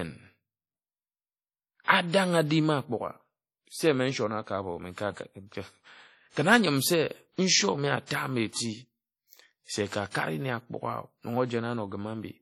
adan̄ adi ma ágbugha se mme nshóna ka ábo nka kid se kin ányim nshone ta mme eti se ka kare nne ágbugha ojena ano okim ma mbi